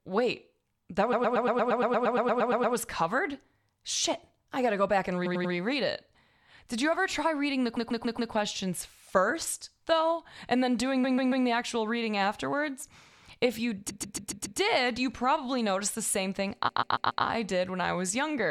wait, that was covered? Shit, I gotta go back and reread it. Did you ever try reading the questions first, though, and then doing the actual reading afterwards? If you did, you probably noticed the same thing I did when I was younger.